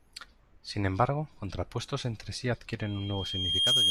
Sin embargo, contrapuestos entre sí adquieren un nuevo significado y un